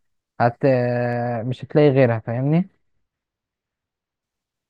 هت آه، مش هتلاقي غيرها فاهمني؟